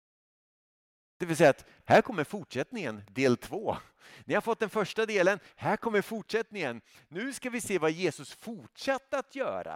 Det vill säga att här kommer fortsättningen, del två. Ni har fått den första delen, här kommer fortsättningen. Nu ska vi se vad Jesus fortsatte att göra,